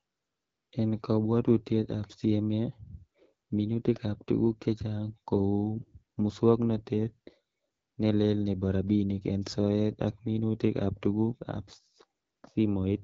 En kobwotutiet ab CMA, minutik ab tuguk chechang kou muswognotet ne leel nebo rabinik en soet ak minutik ab tuguk ab simoit